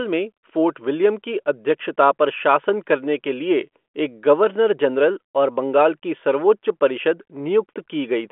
में Fort William की अध्यक्षता पर शासन करने के लिए एक गवर्नर जनरल और बंगाल की सर्वोच्च परिषद नियुक्त की गई